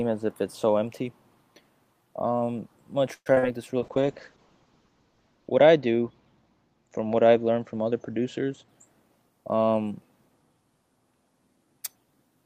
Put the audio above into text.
as if it's so empty. Um, I'm going to try and make this real quick. What I do, from what I've learned from other producers, um,